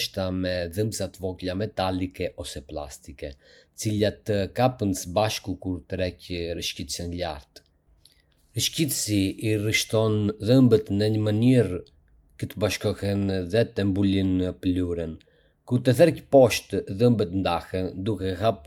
rreshta me dhëmbëza të vogla metalike ose plastike, të cilat kapen së bashku kur tërheq rrëshqitësin lart. Rrëshqitësi i rreshton dhëmbët në mënyrë që të bashkohen dhe të mbyllin pëlhurën. Kur e tërheq poshtë, dhëmbët ndahen, duke hapur